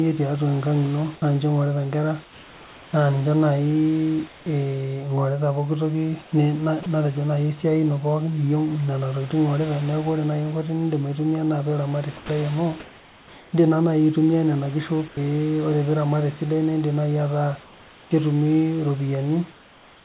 ingorita naa ninche eingorita nkera neaku inaramat esidai naa itumie iropiyiani